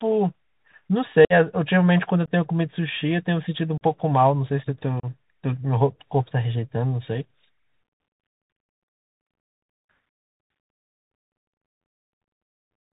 tipo, não sei, as- ultimamente quando eu tenho comido sushi, eu tenho me sentido um pouco mal. Não sei se eu tenho, eu- meu ro- corpo tá rejeitando, não sei.